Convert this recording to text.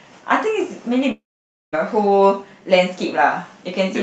I think it's mainly the whole landscape lah you can see